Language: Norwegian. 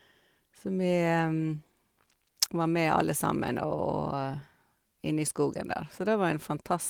Så vi var med alle sammen og inni skogen der, så det var en fantastisk